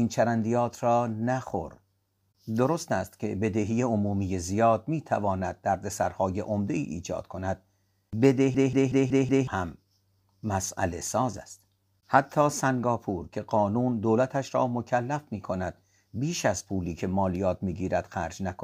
چرندیات را نخور درست است که بدهی عمومی زیاد می تواند سرهای عمده ای ایجاد کند بدهی هم مسئله ساز است حتی سنگاپور که قانون دولتش را مکلف می کند بیش از پولی که مالیات می گیرد خرج نکند